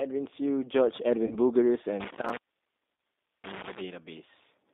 Edwin Siew George Edwin Bogaars and database